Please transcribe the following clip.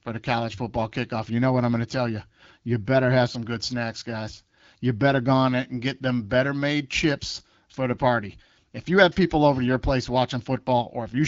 for the college football kickoff, you know what I'm going to tell you. You better have some good snacks, guys. You better go on it and get them better made chips for the party. If you have people over to your place watching football, or if you